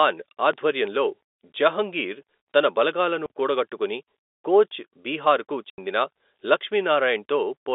ఖాన్ ఆధ్వర్యంలో జహంగీర్ తన బలగాలను కూడగట్టుకుని, కోచ్ బీహార్కు చెందిన లక్ష్మీ నారాయణ్తో